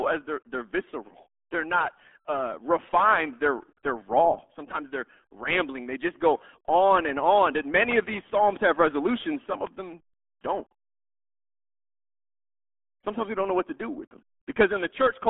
as they're, they're visceral. They're not uh, refined, they're, they're raw. Sometimes they're rambling. They just go on and on. And many of these psalms have resolutions, some of them don't. Sometimes we don't know what to do with them. Because in the church